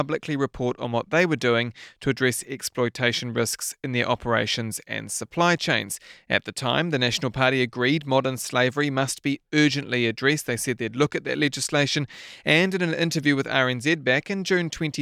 publicly report on what they were doing to address exploitation risks in their operations and supply chains. At the time, the National Party agreed modern slavery must be urgently addressed. They said they'd look at that legislation, and in an interview with RNZ back in June